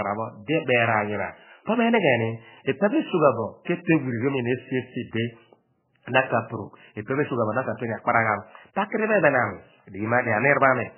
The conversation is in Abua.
pho di ebeeraan nyna pho me nighe ni ipepho esughabo ketue